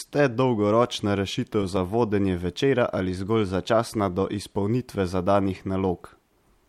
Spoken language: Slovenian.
Ste dolgoročna rešitev za vodenje Večera ali zgolj začasna do izpolnitve zadanih nalog?